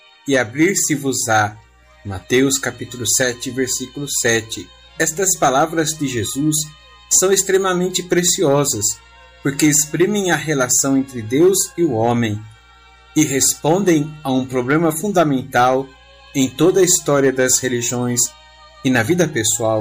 e abrir-se-vos-á. Mateus capítulo 7, versículo 7. Estas palavras de Jesus são extremamente preciosas, porque exprimem a relação entre Deus e o homem, e respondem a um problema fundamental em toda a história das religiões e na vida pessoal.